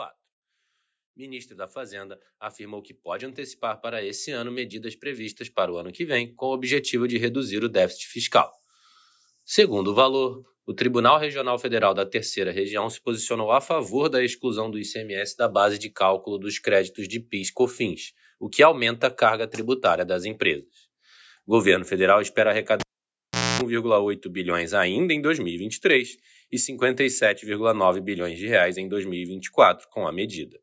Ministro da Fazenda afirmou que pode antecipar para esse ano medidas previstas para o ano que vem com o objetivo de reduzir o déficit fiscal. Segundo o valor, o Tribunal Regional Federal da Terceira Região se posicionou a favor da exclusão do ICMS da base de cálculo dos créditos de PIS/COFINS o que aumenta a carga tributária das empresas. O governo federal espera arrecadar 31,8 bilhões ainda em 2023 e 57,9 bilhões de reais em 2024 com a medida.